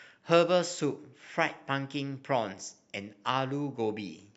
Herbal Soup Fried Pumpkin Prawns and Aloo Gobi